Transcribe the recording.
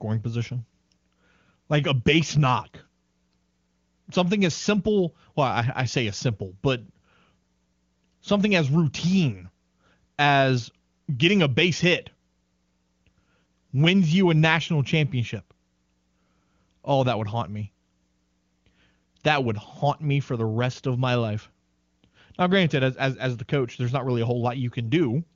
scoring position? Like a base knock. Something as simple, well, I, I say as simple, but something as routine as getting a base hit wins you a national championship. Oh, that would haunt me. That would haunt me for the rest of my life. Now, granted, as, as, as the coach, there's not really a whole lot you can do